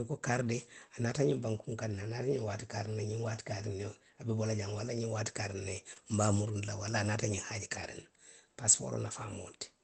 ko kaarii de, a naata ňiŋ bankunkaŋ ne, a naata ňiŋ waati kaarii le, ňiŋ waati kaariŋ ne a be bo la jaŋ walla ňiŋ waati kaariŋ ne nbe a muruundi la. walla a naata ňiŋ haaji kaarii le la. paasipooroo nafaa mu wo le ti